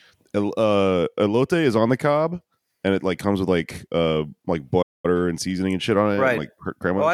El, uh, elote is on the cob, and it like comes with like uh like butter and seasoning and shit on it. Right. And, like cr- oh, I've